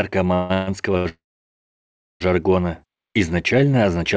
наркоманского жаргона. Изначально означало